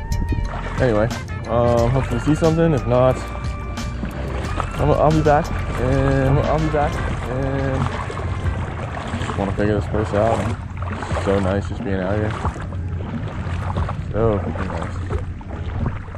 Anyway, um, hopefully see something. If not, I'll, I'll be back and just want to figure this place out. It's so nice just being out here. Oh,